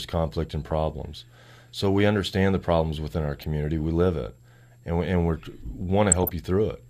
conflict and problems. So we understand the problems within our community. We live it, and we and we want to help you through it.